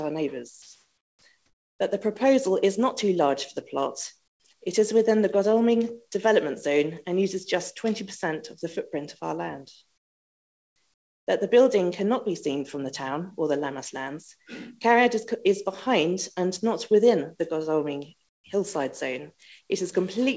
our neighbours. That the proposal is not too large for the plot. It is within the Godalming development zone and uses just 20% of the footprint of our land. That the building cannot be seen from the town or the Lammas lands, Carriad is, is behind and not within the Godalming hillside zone. It is completely